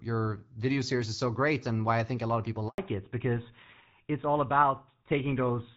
your video series is so great and why I think a lot of people like it because it's all about taking those